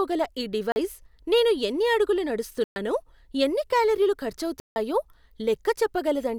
ఈ డివైజ్ నేను ఎన్ని అడుగులు నడుస్తున్నానో, ఎన్ని కేలరీలు ఖర్చవుతున్నాయో లెక్క చెప్పగలదంటే